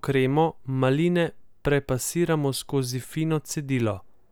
kremo, maline prepasiramo skozi fino cedilo.